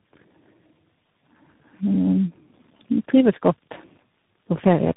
Trives godt på ferie